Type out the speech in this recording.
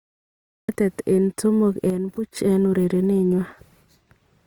Kibeliis United en 3-0 en urerenet nywan